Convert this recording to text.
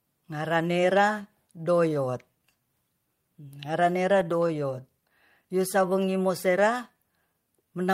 ngaranera doyot- pwusawongi mosera